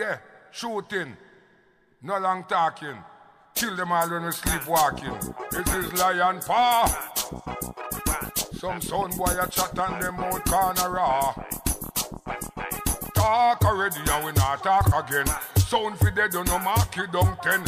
Yeah, shooting. No long talking. Kill them all when we sleepwalking. is lion paw. Some son boy a chat on them out corner raw. Talk already and we not talk again. Sound fi dead, you know, mark you down ten.